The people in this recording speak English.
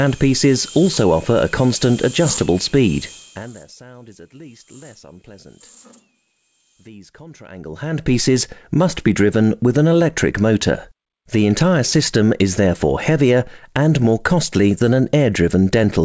handpieces also offer a constant adjustable speed, and their sound is at least less unpleasant. These contra-angle handpieces must be driven with an electric motor, the entire system is therefore heavier and more costly than an air-driven dental